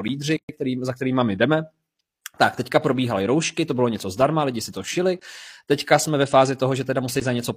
lídři, který, za kterými my jdeme, tak, teďka probíhaly roušky, to bylo něco zdarma, lidi si to šili. Teďka jsme ve fázi toho, že teda musí za něco